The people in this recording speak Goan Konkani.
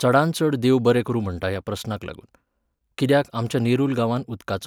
चडांत चड देव बरें करूं म्हणटा ह्या प्रस्नाक लागून. कित्याक, आमच्या नेरुल गांवांत उदकाचो